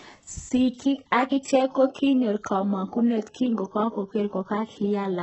Sikiig akicheg kokinyor komongunet kinkoker kokakinya